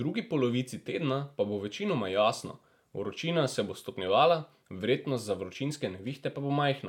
drugi polovici tedna pa bo večinoma jasno, vročina se bo stopnjevala, verjetnost za vročinske nevihte pa bo majhna.